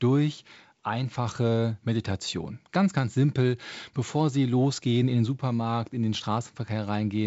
durch einfache Meditation. Ganz, ganz simpel. Bevor Sie losgehen, in den Supermarkt, in den Straßenverkehr reingehen,